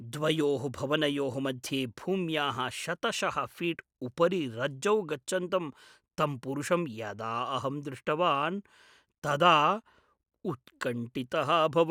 द्वयोः भवनयोः मध्ये भूम्याः शतशः फीट् उपरि रज्जौ गच्छन्तं तं पुरुषं यदा अहं दृष्टवान् तदा उत्कण्ठितः अभवम्।